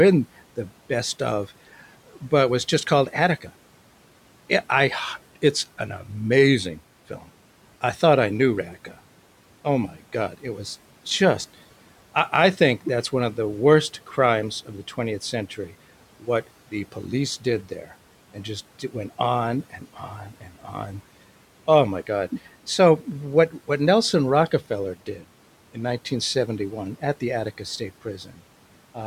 win the best of, but was just called Attica. It, I, it's an amazing film. I thought I knew Raka. Oh my God, it was just I, think that's one of the worst crimes of the 20th century, what the police did there and just went on and on and on. Oh my God! So what what Nelson Rockefeller did in 1971 at the Attica State Prison, uh,